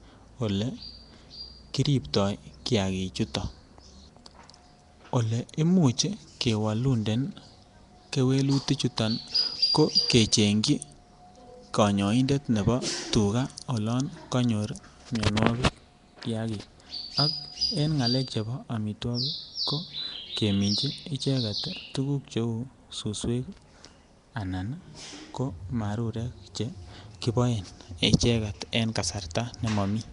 ole kiribtoi kiagik chuton, ole imuch kewoluden kewelutik chuton ko kechengyi konyoindet nebo tuga olon konyor mionwokik kiagik, ak en ngalek chebo omitwokik ko keminji icheget ii tuguk che uu suswek anan ko marurek che kiboen echeget en kasarta ne momii